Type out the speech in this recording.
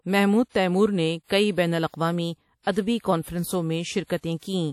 Mahmood Taymour نے کئی بین الاقوامی ادبی کانفرنسوں میں شرکتیں کیں ۔